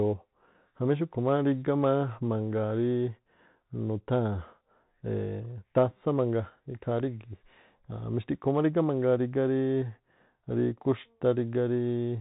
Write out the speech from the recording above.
yoo. Jamí xúꞌkhu̱ má rigá mangaa ríí nutháa̱n tásá mangaa mixtiꞌkhu má rigá mangaa rígá rí kuxtá rígá ríí